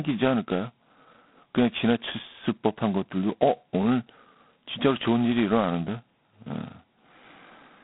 생기지 않을까요? 그냥 지나쳤을 법한 것들도 어 오늘 진짜로 좋은 일이 일어나는데. 네.